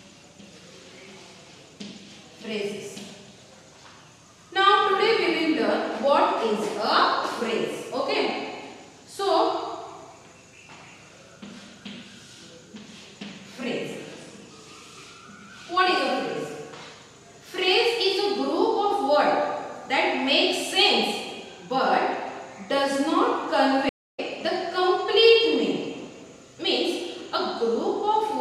Phrases. Now today we will learn what is a phrase.